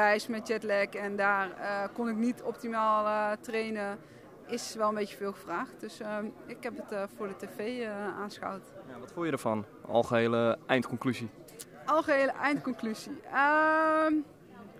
reis met jetlag en daar kon ik niet optimaal trainen, is wel een beetje veel gevraagd. Dus ik heb het voor de tv aanschouwd. Ja, wat vond je ervan, algehele eindconclusie? algehele eindconclusie. Ehm,